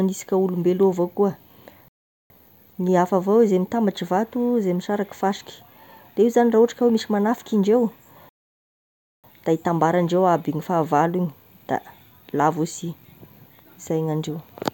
gnagnisika olombelo io avao koa, ny hafa avao izay mitambatry vato, izay misaraky fasika, de igny zagny raha ohatry ka oe misy magnafiky indreo, da hitambaran-dreo aby igny fahavalo igny, da lavo izy sy zay gn'andreo.